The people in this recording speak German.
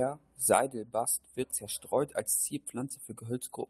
Lorbeer-Seidelbast wird zerstreut als Zierpflanze für Gehölzgruppen